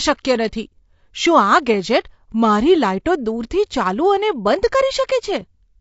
શક્ય નથી! શું આ ગેજેટ મારી લાઈટો દૂરથી ચાલુ અને બંધ કરી શકે છે?